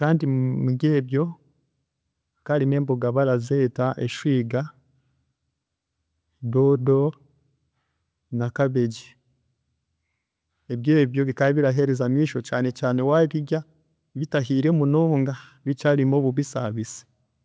kandi muri ebyo, hakaba harimu emboga barazeeta eshwiiga, doodo hamwe na cabbage, ebyo ebyo bikaba birahereza amaisho kyaani kyaani wabirya bitahiire munonga bikyaarimu abubisaabisi,